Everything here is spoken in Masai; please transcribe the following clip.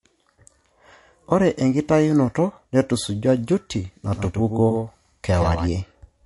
Ore enkitayunoto netusujua duty natupukuo kewarie.